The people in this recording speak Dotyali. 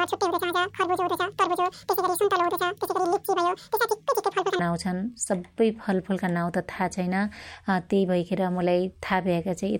छुट्टै हुदो छ अझ खरबुजो हुदो छ तरभुजो त्यसैगरी सुन्तलो हुदो छ, त्यसैगरी लिच्चि भयो त्यसा झिक्कै झीक्कै फलफुलका नाउ छन सब्बै फलफुलका ना त था छैन त्यै भैखेर मुलाई था भयाका चाइ